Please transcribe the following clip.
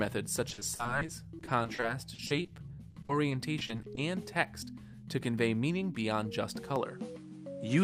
methods such as size, contrast, shape, orientation, and text to convey meaning beyond just color. User